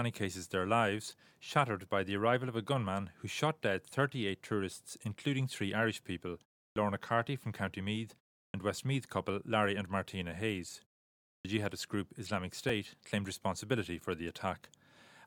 many cases their lives shattered by the arrival of a gunman who shot dead 38 tourists, including three Irish people, Lorna Carty from County Meath and Westmeath couple Larry and Martina Hayes. The jihadist group Islamic State claimed responsibility for the attack.